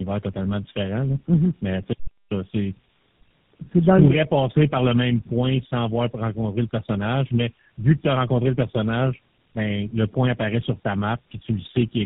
univers totalement différent. Là. Mm-hmm. Mais, tu sais, ça. C'est tu pourrais passer par le même point sans avoir rencontrer le personnage, mais vu que tu as rencontré le personnage, ben, le point apparaît sur ta map, puis tu le sais qu'il